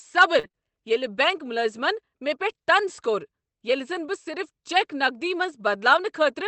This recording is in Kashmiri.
صبر ییٚلِہ بینک ملٲزمن مےٚ پٮ۪ٹھ طنز کوٚر ییلہ زن بہٕ صرف چیک نقدی منٛز بدلاونہٕ خٲطرٕ